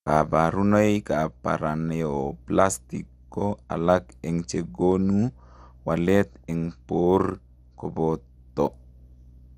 Kabarunoik ap paraneoplastic ko alak eng chegonuu waleet eng poor kopotoo